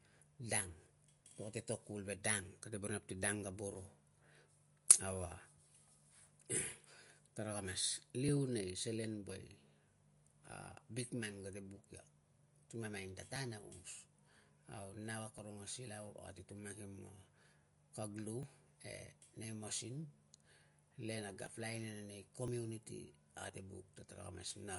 dang. Tarung kate to kuvul ve dang. Kate boro i nap ti dang ka boro, au a taraka mas liu nei selen woe a bikman kate buk ia ti mamain ta tan aungos. Au, nau akorong a silau ate tung makim a kag lu e nei masin le na kag lain e nei community, ate buk ta taka mas nas